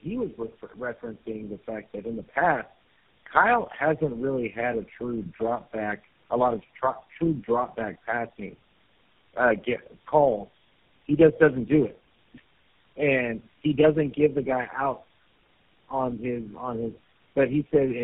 He was refer- referencing the fact that in the past, Kyle hasn't really had a true drop back, a lot of true drop back passing uh, get calls. He just doesn't do it and he doesn't give the guy outs on his on his but he said in